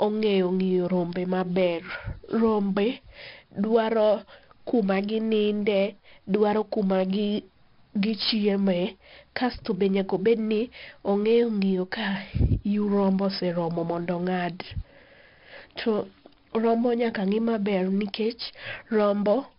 ong'eyo ng'iyo rombe maber. Rombe dwaro kuma gininde, dwaro kuma gi gichieme kasto bende nyaka obedni ong'eyo ng'iyo ka yiw rombo oseromo mondo ong'ad. To rombo nyaka ng'i maber nikech rombo